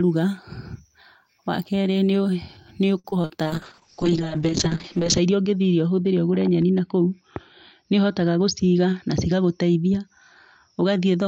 ũkaruga. Wa kerĩ nĩũkũhota Kũiga mbeca. Mbeca iria ũngĩthire ũhũthĩre ũgũre nyeni nakũu, nĩ ũhotaga gũciiga, na cigagũteithia, ũgathiĩ